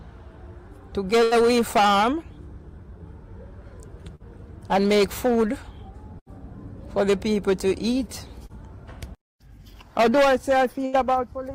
Together we farm and make food for the people to eat. How do I say I feel about police?